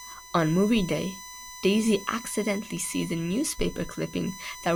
On moving day, Daisy accidentally sees a newspaper clipping that